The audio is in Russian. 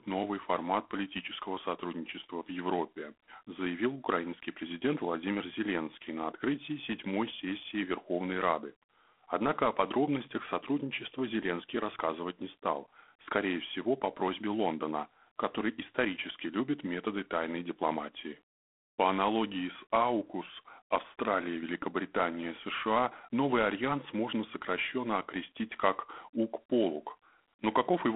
новый формат политического сотрудничества в Европе, заявил украинский президент Владимир Зеленский на открытии седьмой сессии Верховной Рады. Однако о подробностях сотрудничества Зеленский рассказывать не стал, скорее всего, по просьбе Лондона, который исторически любит методы тайной дипломатии. По аналогии с Аукус – Австралия, Великобритания, США новый альянс можно сокращенно окрестить как УКПОЛУК. Но каков его